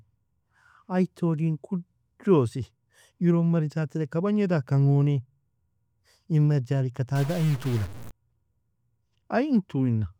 aitoddin kuddosi, iron merja tereka bagndakan goni, in merja lika tabi aintula, aintu inna